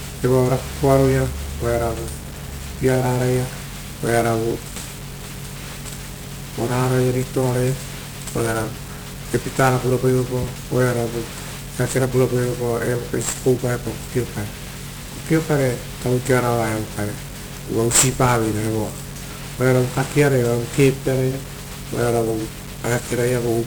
evaoara kikiearoia oearoa piararaia, oearovu oraraia ritoaraia oearoa epitara purapaeopao, oearovu rasiara purapaepao eisi koupaepao kokio kare, kokio kare tavukiaoara evo kare uva usipa veira evoa oearovu kakiaraia oearovu kepiaraia, oearovu eakeroara ia vo